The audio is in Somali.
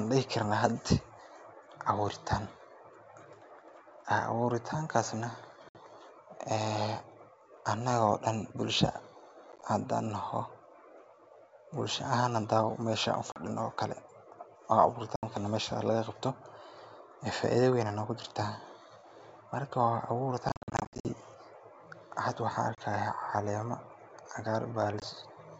aan dihi karaa abuuritaan, hadaan bulsho naho, faaido weyn ayaa noogu jirtaa, caleema